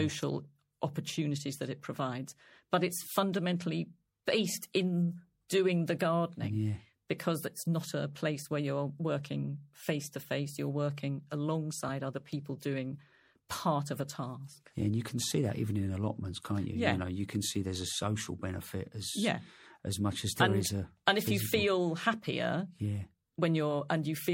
social opportunities that it provides, but it's fundamentally based in doing the gardening. Yeah because it's not a place where you're working face to face, you're working alongside other people doing part of a task. Yeah, and you can see that even in allotments, can't you? Yeah. You know, you can see there's a social benefit as yeah. as much as there and, is a And if physical. you feel happier yeah. when you're and you feel